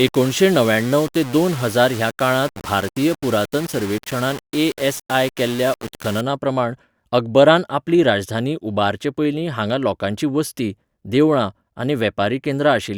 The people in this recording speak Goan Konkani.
एकुणशें णव्याण्णव ते दोन हजार ह्या काळांत भारतीय पुरातन सर्वेक्षणान ए एस आय केल्ल्या उत्खननाप्रमाण अकबरान आपली राजधानी उबारचे पयलीं हांगां लोकांची वसती, देवळां आनी वेपारी केंद्रां आशिल्लीं.